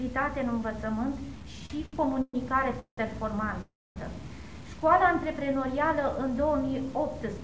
în învățământ și comunicare performantă. Școala antreprenorială în 2018,